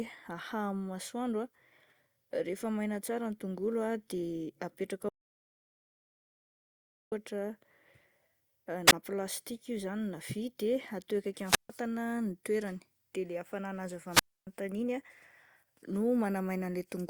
ahahy amin'ny masoandro ah, rehefa maina tsara ny tongolo dia apetraka ohatra na plastika io na vy dia atao eo akaikin'ny fatana ny toerany de ilay hafanana azo avy fatana iny ah no manamaina le